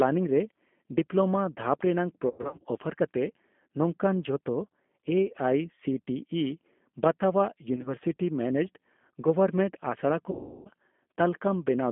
planning ᱨᱮ diploma ᱫᱷᱟᱯ ᱨᱮᱱᱟᱜ ᱯᱨᱳᱜᱨᱟᱢ ᱚᱯᱷᱟᱨ ᱠᱟᱛᱮ ᱱᱚᱝᱠᱟᱱ ᱡᱷᱚᱛᱚ A I C T E ᱵᱟᱛᱟᱣᱟᱜ ᱤᱭᱩᱱᱤᱶᱮᱨᱥᱤᱴᱤ ᱢᱮᱱᱮᱡᱰᱼᱜᱚᱣᱚᱨᱢᱮᱱᱴ ᱟᱥᱲᱟᱠᱚ ᱛᱟᱞᱠᱟᱹᱢ ᱵᱮᱱᱟᱣ